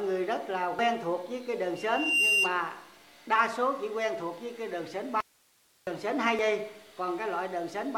người rất là quen thuộc với cái đường sến nhưng mà đa số chỉ quen thuộc với cái đường sến ba đường sến hai dây còn cái loại đường sến